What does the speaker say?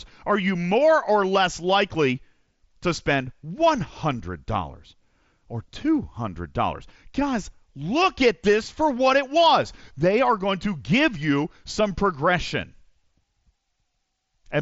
are you more or less likely to spend $100 or $200? Guys, look at this for what it was. They are going to give you some progression. And